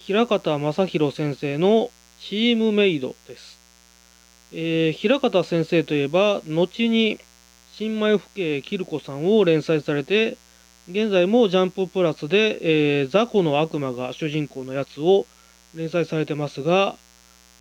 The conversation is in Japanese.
平方正宏先生のチームメイドです。えー、平方先生といえば、後に新米府警キルコさんを連載されて、現在もジャンププラスで、えー、ザコの悪魔が主人公のやつを連載されてますが、